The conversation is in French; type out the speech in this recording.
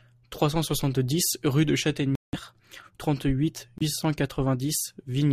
trois cent soixante-dix rue de Chataignieres, trente-huit, huit cent quatre-vingt-dix, Vignieu